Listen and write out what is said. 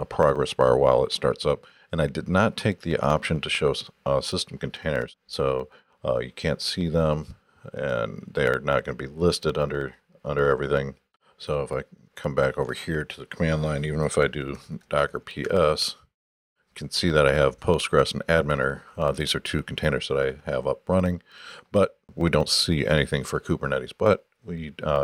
progress bar while it starts up. And I did not take the option to show uh, system containers. So uh, you can't see them and they are not going to be listed under, under everything. So if I come back over here to the command line, even if I do docker ps, you can see that I have Postgres and admin uh, these are two containers that I have up running, but we don't see anything for Kubernetes. But we uh,